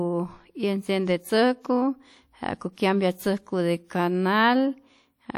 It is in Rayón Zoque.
'yenciendetzäjku, ja'ku kyampyatzäjku de canal,